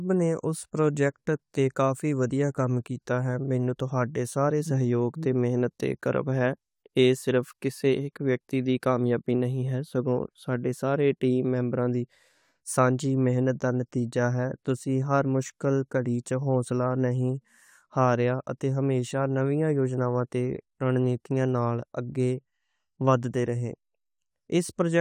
نوں اوس پروجیکٹ تے کافی ودھیا کم کیتا۔ تُہاڈے سارے سہیوگ تے محنتاں کرکے ایہ صرف کسے اک ویکتی دی کامیابی نہیں ہے، ساڈے سارے ٹیم میمبراں دی سانجھی محنت دا نتیجہ ہے۔ تسیں ہر مشکل کڑی وچ نہ ہارے اتے ہمیشہ نویاں یوجناں تے رَنّیتیاں نال اگے ودھ دے رہے۔ اوس پروجیکٹ